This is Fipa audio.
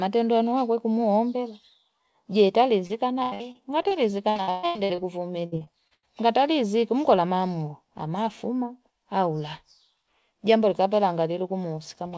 matendoa nuha kweku mwuombela. Jietali zika naa e. Nga tali zika naa e, nderi kufumiri. Nga tali ziki, umukola maamu. Amaafuma. Aula. Ndiyamborika palangadilu kumusika